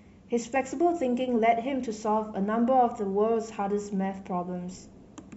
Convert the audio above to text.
his flexible thinking led him to solve a number of the world's hardest maths problems